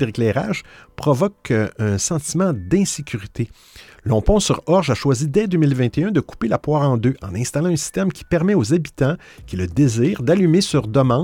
éclairage provoque euh, un sentiment d'insécurité. Lompon sur Orge a choisi dès 2021 de couper la poire en deux en installant un système qui permet aux habitants qui le désirent d'allumer sur demande